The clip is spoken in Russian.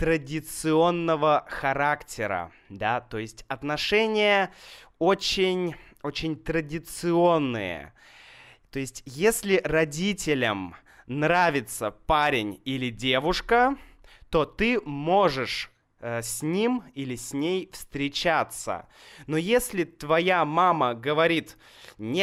традиционного характера, да, то есть отношения очень, очень традиционные. То есть, если родителям нравится парень или девушка, то ты можешь э, с ним или с ней встречаться. Но если твоя мама говорит,